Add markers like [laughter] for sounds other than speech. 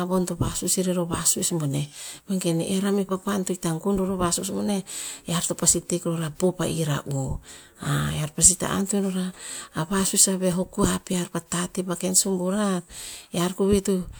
von to vasus irer ova vasus boneh. Vengen ear a meh papan to ita gon o vasus boneh, ear to pasi tek ror a pop a era'u. [hesitation] ear pasi ta antoen ror a- a vasus a vi'ah o kua pear pa tateh pa ken sumbu rar. Ear koveh to